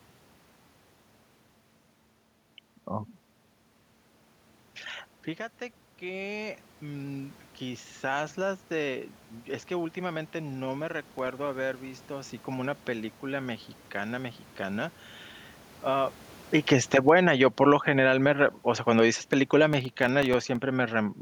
Oh. Fíjate que mm, quizás las de... Es que últimamente no me recuerdo haber visto así como una película mexicana, mexicana. Ah, y que esté buena. Yo por lo general me, re- o sea, cuando dices película mexicana, yo siempre me rem-